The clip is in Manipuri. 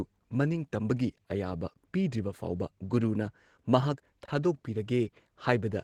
ꯃꯅꯤꯡꯇꯝꯕꯒꯤ ꯑꯌꯥꯕ ꯄꯤꯗ꯭ꯔꯤꯕ ꯐꯥꯎꯕ ꯒꯨꯔꯨꯅ ꯃꯍꯥꯛ ꯊꯥꯗꯣꯛꯄꯤꯔꯒꯦ ꯍꯥꯏꯕꯗ